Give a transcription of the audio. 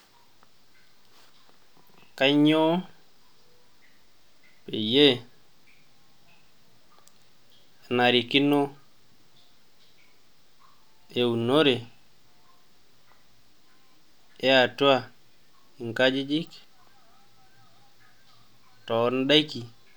kainyioo peyiee enarikino eunore eatuaa inkajijik tondaiki